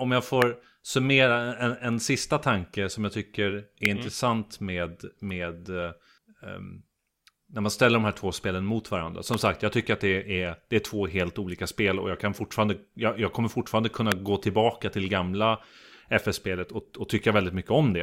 om jag får summera en, en sista tanke som jag tycker är mm. intressant med, med um, när man ställer de här två spelen mot varandra. Som sagt, jag tycker att det är, det är två helt olika spel och jag, kan fortfarande, jag, jag kommer fortfarande kunna gå tillbaka till gamla FS-spelet och, och, tycka väldigt mycket om det.